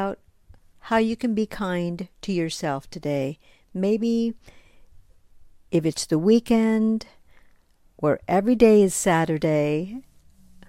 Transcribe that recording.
how you can be kind to yourself today Maybe if it's the weekend where every day is Saturday,